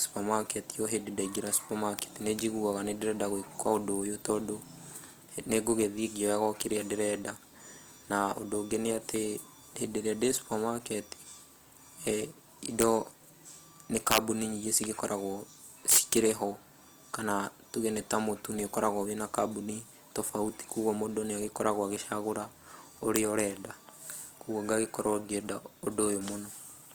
supermarket, o hĩndĩ ndaingĩra supermarket, nĩnjiguaga nĩ ndĩrenda gwĩka ũndũ ũyũ tondũ nĩngũgĩthiĩ ngĩoyaga o kĩrĩa ndĩrenda. Na ũndũ ũngĩ nĩ atĩ hĩndĩrĩa ndĩ supermarket ,indo nĩ kambuni nyingĩ cigĩkoragwo cikĩrĩ ho, kana tuge nĩ ta mũtu nĩ ũkoragwo wĩna kambuni tobauti, kũguo mũndũ nĩagĩkoragwo agĩcagũra ũrĩa ũrenda, kũguo ngagĩkorwo ngĩenda ũndũ ũyũ mũno.